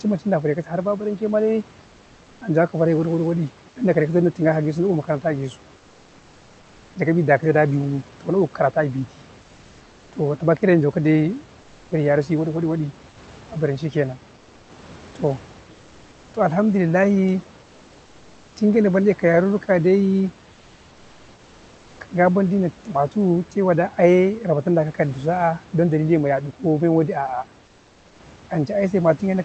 micin-micinna fire kasi, kar har baburanci ma day, na jawa fare waɗi-waɗi-wadii, don na kale kau dan naii makaranta a gisu, na tun ga agisu, jagau da doga tau bi yuu toh na eh ka karatu abii ti, toh najo ka dai yare waɗi waɗi baburanci kenan, toh toh alhamdullillahi tun ke nauii ka yarirri ka daii, kan ka mendi na ნa tuu, cewai ayee rabatan naka ka dusuu, a'aah dan dage ma ya ნi ko wadi a'ah ancai ai sai ma tun ge nau